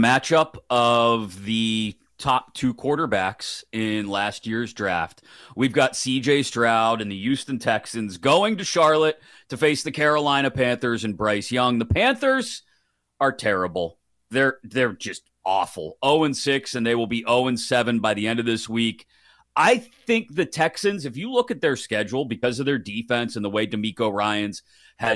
matchup of the top two quarterbacks in last year's draft. We've got CJ Stroud and the Houston Texans going to Charlotte to face the Carolina Panthers and Bryce Young. The Panthers are terrible. They're they're just awful. 0 and 6 and they will be 0 and 7 by the end of this week. I think the Texans, if you look at their schedule because of their defense and the way DeMeco Ryans has